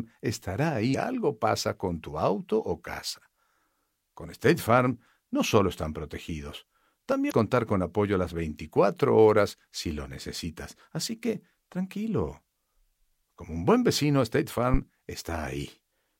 estará ahí algo pasa con tu auto o casa. Con State Farm no solo están protegidos, también contar con apoyo las 24 horas si lo necesitas. Así que, tranquilo. Como un buen vecino, State Farm está ahí.